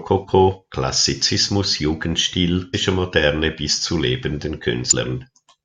Rokoko, Klassizismus, Jugendstil, Klassische Moderne bis zu lebenden Künstlern.